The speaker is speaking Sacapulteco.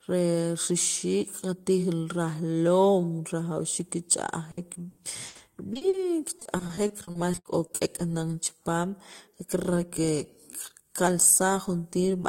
rixiik, qatij jun rajloom rajawxiik kich'ajek bien kich'ajek rimal k'o k'eek' nan chipam kalsaj juntir va